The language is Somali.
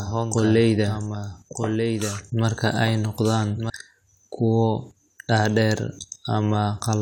hoonka ama qoolleyda marka ay noqdaan kuwo dhaadheer ama